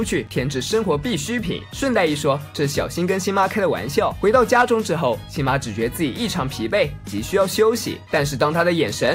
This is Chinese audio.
去添置生活必需品。顺带一说，这小新跟新妈开的玩笑。回到家中之后，新妈只觉自己异常疲惫，急需要休息。但是当她的眼神